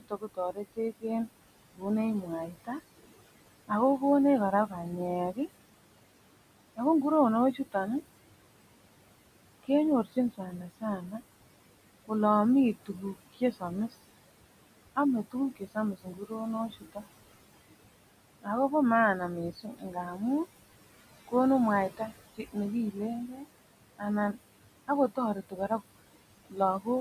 ichuton kotoretech en kokonech mwaita ,ago konech koraa banyek ,ago nguronok chuton koraa kenyorchin sana sana oloon mi tuguk chesomis ame tuguk chesomis nguronok chuton ago bo maana miisik kamun konu mwaita ne kiileegee anan ago toreti koraa lagok